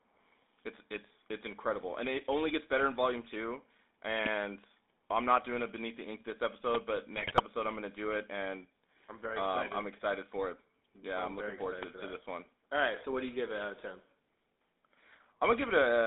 it's it's it's incredible, and it only gets better in Volume Two. And I'm not doing a Beneath the Ink this episode, but next episode I'm gonna do it, and I'm very um, excited. Um, I'm excited for it. Yeah, I'm, I'm looking forward to, for to this one. All right, so what do you give it out of ten? I'm gonna give it a.